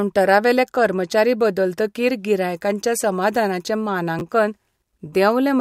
कावंटरावेले कर्मचारी बदलतकीर गिरायकांच्या समादानाचें मानांकन देंवलें